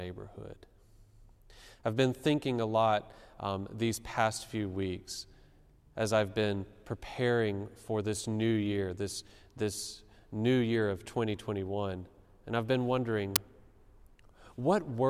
neighborhood. I've been thinking a lot um, these past few weeks as I've been preparing for this new year, this, this new year of 2021. And I've been wondering what